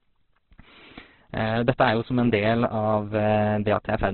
Dette er jo som en del av det at jeg er i ferd